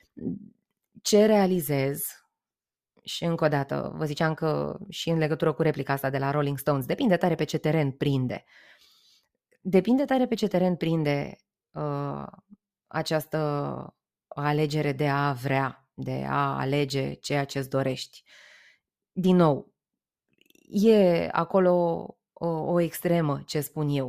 Ce realizez, și încă o dată, vă ziceam că și în legătură cu replica asta de la Rolling Stones, depinde tare pe ce teren prinde. Depinde tare pe ce teren prinde uh, această alegere de a vrea, de a alege ceea ce îți dorești. Din nou, e acolo o, o extremă, ce spun eu,